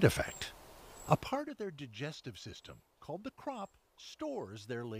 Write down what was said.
effect. A part of their digestive system, called the crop, stores their